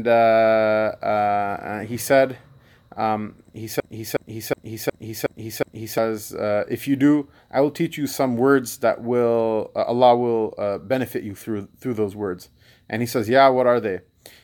uh, uh, uh, he said, um, he said, because uh, if you do, I will teach you some words that will uh, Allah will benefit you through through those words. And he says, yeah, what are they?